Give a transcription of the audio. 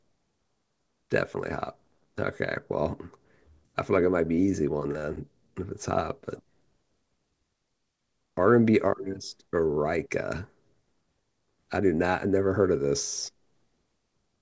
Definitely hop. Okay, well, I feel like it might be easy one then if it's hop, but R&B artist Erykah. I do not, I never heard of this.